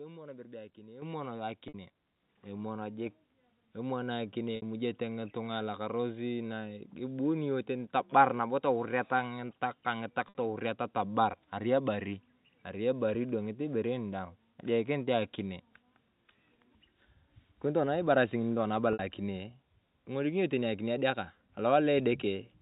ibere bee akinee, emoon akinee, emoon jik. Emoon akinee emujeteng’itung’a elakarosi na ebuuni yong teni tabar nabo toureta ng’itaka ng'itak toureta tabar arai ebari, arai ebari edung’iit ibere daang. Kajokinit ayong akinee. Ikoni tona ibarasit ng'oni nitokona abala ayong akinee, ng’olikini yong teni akinee nitiedeak alowae alo edeke,